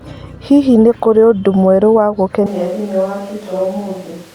Hihi nĩ kũrĩ ũndũ wa mwerũ gũkenania thĩinĩ wa twitter ũmũthĩ?